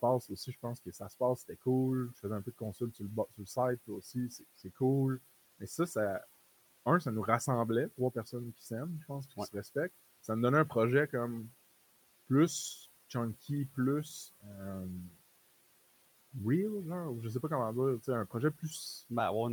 passe aussi. Je pense que ça se passe, c'était cool. Je faisais un peu de consulte sur le, le site, aussi, c'est cool. Mais ça, ça. Un, ça nous rassemblait, trois personnes qui s'aiment, je pense, puis qui se respectent. Ça nous donnait un projet comme plus chunky, plus euh, real, genre, ou je sais pas comment dire, un projet plus. Ben, avoir